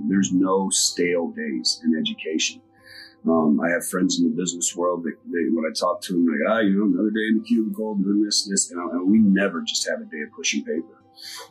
There's no stale days in education. Um, I have friends in the business world that, when I talk to them, like, ah, you know, another day in the cubicle doing this, this, and, I, and we never just have a day of pushing paper.